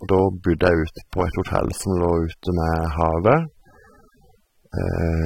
Og da bodde jeg utpå et hotell som lå ute med havet,